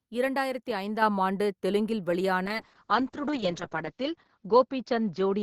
இரண்டாயிரத்து ஐந்தாம் ஆண்டு தெலுங்கில் வெளியான அந்த்ருடு என்ற படத்தில் கோபிசந்த்